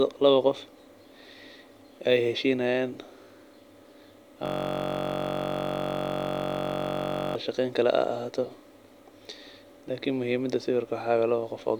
laba qof ay heshiinayaan wada shaqeyn kale ha ahaato. Lakini muhiimada sawirka waxaa waay laba qof oo